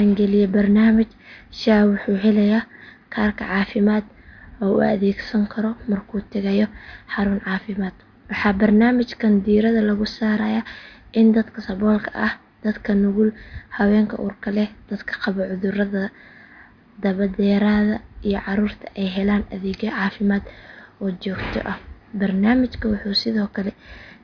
isdiiwaangeliya barnaamijka sha wuxuu helayaa kaarka caafimaad oo uu adeegsan karo markuu tagayo xarun caafimaad. Waxaa barnaamijkan diiradda lagu saarayaa in dadka saboolka ah, dadka nugul, haweenka uurka leh, dadka qaba cudurrada daba dheeraada iyo carruurta ay helaan adeegyo caafimaad oo joogto ah. Barnaamijka wuxuu sidoo kale